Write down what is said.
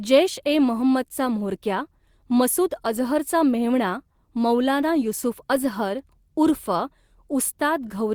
जैश ए महंमदचा म्होरक्या मसूद अझहरचा मेव्हणा मौलाना युसुफ अझहर उर्फ उस्ताद घौरी